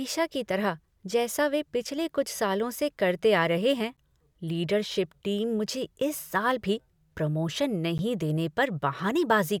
हमेशा की तरह जैसा वे पिछले कुछ सालों से करते आ रहा हैं, लीडरशिप टीम मुझे इस साल भी प्रमोशन नहीं देने पर बहानेबाज़ी